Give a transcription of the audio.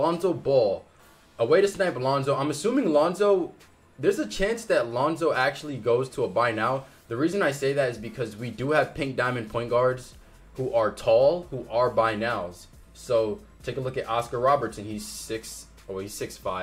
Lonzo Ball, a way to snipe Lonzo. I'm assuming Lonzo, there's a chance that Lonzo actually goes to a buy now. The reason I say that is because we do have pink diamond point guards who are tall, who are buy nows. So take a look at Oscar Robertson. He's six. Oh, he's six five.